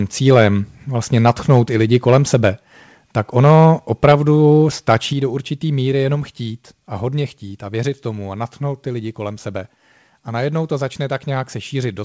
cílem vlastně natchnout i lidi kolem sebe, tak ono opravdu stačí do určitý míry jenom chtít a hodně chtít a věřit tomu a natchnout ty lidi kolem sebe. A najednou to začne tak nějak se šířit do